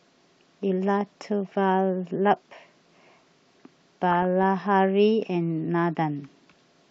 Elattuvalapil Bilahari and Nandan